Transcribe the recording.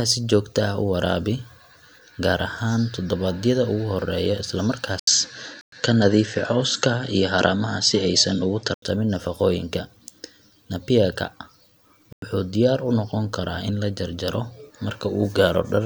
si joogto ah u waraabi, gaar ahaan toddobaadyada ugu horreeya. Isla markaas, ka nadiifi cawska iyo haramaha si aysan ugu tartamin nafaqooyinka. Nappier ka wuxuu diyaar u noqon karaa in la jarjaro marka uu gaaro